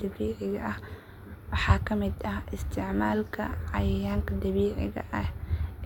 dabiiciga ah waxaa ka miid ah isticmaalka cayayaanka dabiiciga ah